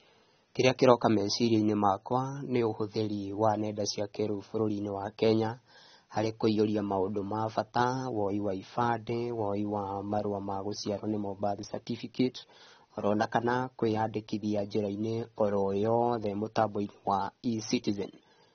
Kĩrĩa kĩroka meciria-inĩ makwa nĩ ũhũthĩrĩ wa ng'enda cia kĩrĩu bũrũri-inĩ wa Kenya harĩ kũihũrĩa maũndũ ma bata woi wa ibandĩ, woi wa marũa ma gũciarwo nimo birth certificate oro na kana kwĩyandĩkithia njĩra-inĩ oro yothe mũtambo-inĩ wa E-citizen.